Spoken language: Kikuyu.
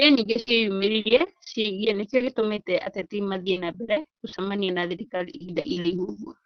nyingĩ ciĩyumĩririe ciĩgiĩ nĩkĩo gĩtũmĩte ateti mathiĩ na mbere gũcemania na thirikari ihinda iraihu ũguo.